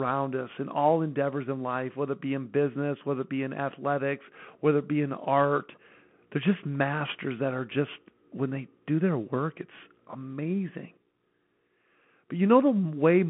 around us in all endeavors in life, whether it be in business, whether it be in athletics, whether it be in art. They're just masters that are just, when they do their work, it's amazing. But you know, the way